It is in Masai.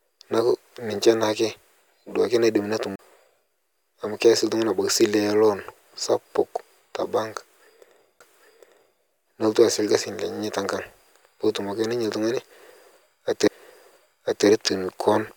naaku ninche naake duake naaku keidimai notumoi amu keyau abaki ltungani sile eloon sapuk tabank nelotu aasie lkasin lenyenye tenkak petum ake ninye ltungani ateru koon